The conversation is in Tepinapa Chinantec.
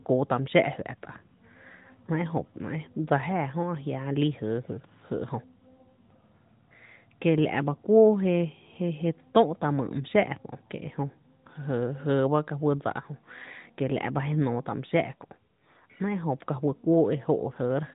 kóó tá’ mý xⱥⱥ’ fá’tá’, nɇ’ e jö ba ‘nɇ’ dsa jäáä jö a jia’ bii jëë jy e jö, kie’ la’ ba kuóó jé tóó’ tá’ myy’ mý xⱥ’ kö’ jɇɇ bá ka fý dsa ejö kiela’ bá je jnootá’ my xⱥⱥ’ kö’ ‘néé’ ejö ba ‘néé’ kafý kuóó e jó’ re jɇɇra